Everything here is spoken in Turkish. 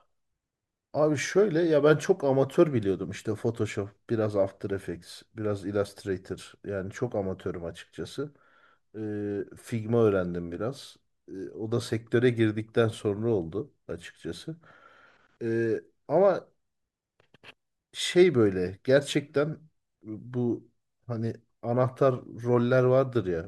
Abi şöyle ya ben çok amatör biliyordum işte Photoshop, biraz After Effects, biraz Illustrator. Yani çok amatörüm açıkçası. Ee, Figma öğrendim biraz. Ee, o da sektöre girdikten sonra oldu açıkçası. Ee, ama şey böyle gerçekten bu hani anahtar roller vardır ya.